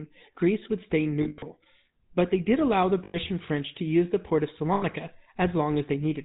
Greece would stay neutral. But they did allow the British and French to use the port of Salonika as long as they needed